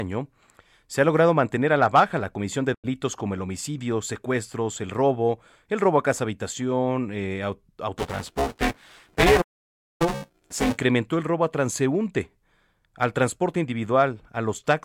año se ha logrado mantener a la baja la comisión de delitos como el homicidio, secuestros, el robo, el robo a casa habitación, eh, autotransporte, pero se incrementó el robo a transeúnte, al transporte individual, a los